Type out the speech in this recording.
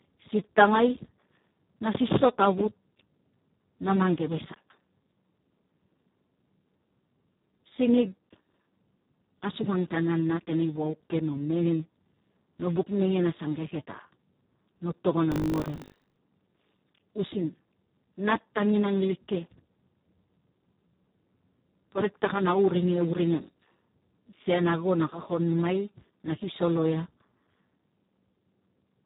si tangai, na si so ta vut na mang keve sa. Singig asukang ta nana tenei vauk ke no mengen, no buk mengen asangeke ta no togon a ngorem using nat tanginang lik ke parik ta kana uring e uring ang sian ago na kon nai na ki solo ia.